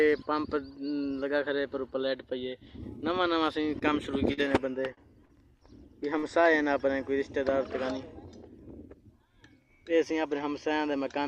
pump लगा खरे पर उपर लाइट पाइए नवा नवा असें काम शुरू किए ने बंदे भी हमसाए न अपने कोई रिश्तेदार तकानी तो अस अपने हमसायां दे मकान